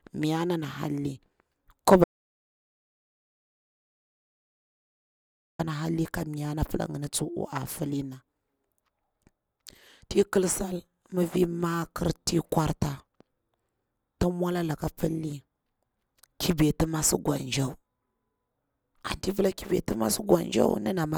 mayanna ana halli. Kwaba kon halli ka mayanna pila ngin tsu wa akwa a filina. Ti kil sal mafi makir ti kwarta, tin mwada laka pilli ƙi ɓeti masi gonjo, anti pila ki beti masa gonjo dana